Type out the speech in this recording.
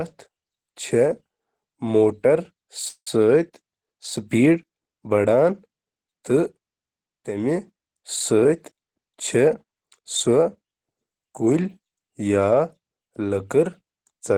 خٲطرٕ استعمال